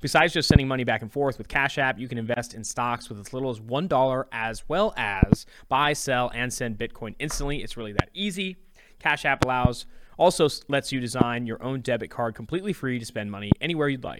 Besides just sending money back and forth with Cash App, you can invest in stocks with as little as $1 as well as buy, sell, and send Bitcoin instantly. It's really that easy. Cash App allows also lets you design your own debit card completely free to spend money anywhere you'd like.